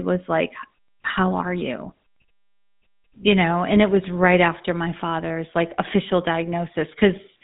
was like, how are you? You mm-hmm. know, and it was right after my father's like official diagnosis. Cause